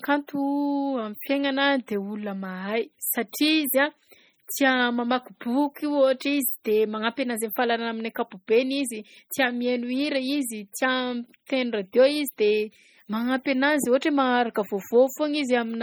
zava-kanto am'fiaignana de olona mahay satria izy a tia mamaky boky ohatra izy de magnampy anazy am'fahalalana amin'ny ankapobeny izy, tia mihaino hira izy, tia miteny radio izy de magnampy anazy ohatra hoe maharaka vaovao foagna izy aminà